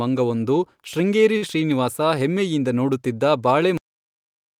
ಮಂಗವೊಂದು ಶೃಂಗೇರಿ ಶ್ರೀನಿವಾಸ ಹೆಮ್ಮೆಯಿಂದ ನೋಡುತ್ತಿದ್ದ ಬಾಳೆಮರದ